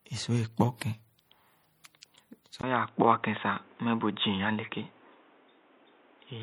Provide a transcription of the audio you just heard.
isu-wéé kpor kẽn, sor i-aa kpo-a ken sah mmeh bu zii eleke,